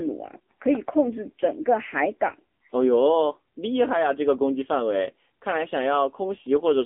弩啊，可以控制整个海港。哦呦，厉害呀！这个攻击范围，看来想要空袭或者